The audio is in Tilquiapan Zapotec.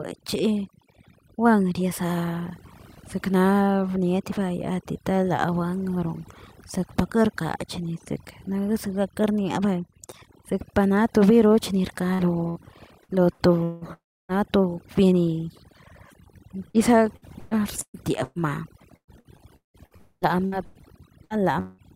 cheꞌ, wen riazaa sekna nietbaya talabuangron sekrparkargacheni gakarniabeꞌ serkpana to biroch nirka lo- lo to sakna to ni disa barsintiakma, taꞌlama taꞌlama